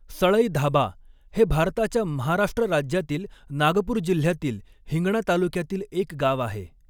सळईधाबा हे भारताच्या महाराष्ट्र राज्यातील नागपूर जिल्ह्यातील हिंगणा तालुक्यातील एक गाव आहे.